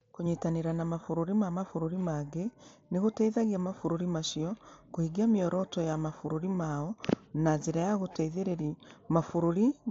Kũnyitanĩra na mabũrũri ma mabũrũri mangĩ nĩ gũteithagia mabũrũri macio kũhingia mĩoroto ya mabũrũri mao na njĩra ya gũteithĩrĩria mabũrũri